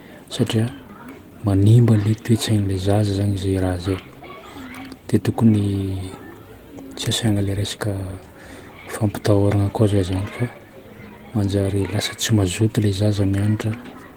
satria manimba ilay toe-tsain'ilay zaza zagny zay raha izay. Dia tokony tsy asiana ilay resaka fampitahoragna koa zagny satria manjary lasa tsy mazoto ilay zaza mianatra